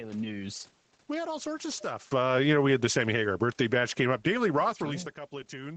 Halen news? We had all sorts of stuff. Uh, you know, we had the Sammy Hagar birthday bash came up. David Lee Roth that's released right. a couple of tunes.